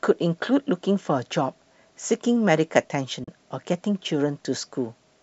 could include looking for a job seeking medical attention or getting children to school